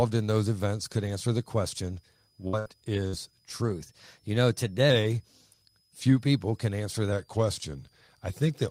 in those events could answer the question what is truth? You know, today, few people can answer that question. I think the only